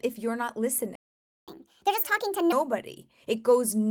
if you're not listening. They're just talking to nobody. It goes